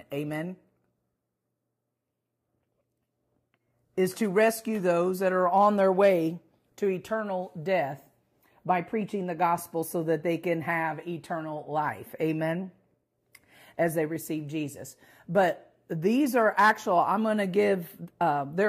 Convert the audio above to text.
Amen. is to rescue those that are on their way to eternal death by preaching the gospel so that they can have eternal life. Amen. As they receive Jesus. But these are actual, I'm going to give, uh, there